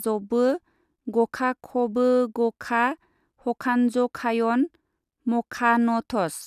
हखाजबो गखाखबोगखा हखान्जखायन मखानथस।